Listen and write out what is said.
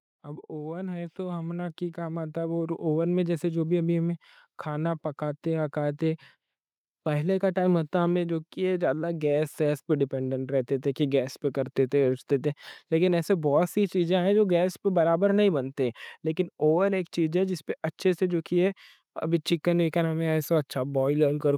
اگر اوون ہے تو ہمنا کوں کھانا پکانے میں کام آتا۔ پہلے ہم گیس پہ ڈیپنڈنٹ رہتے تھے، لیکن بہت سی چیزاں ہیں جو گیس پہ برابر نہیں بنتے۔ اوون ایک چیز ہے جس پہ اچھے سے چکن ہمنا کوں اچھا بوئل کرکو،